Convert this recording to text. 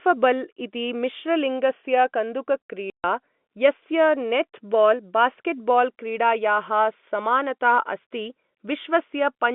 korfball इति मिश्रलिङ्गस्य कन्दुकक्रीडा, यस्य नेटबॉल बास्केटबॉल क्रीडायाः समानता अस्ति, विश्वस्य